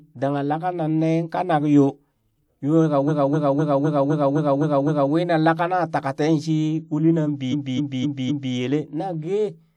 dangha laka nan nee kanak yoo yo ka wina laka na taka shii ka uli nan biyelee na geee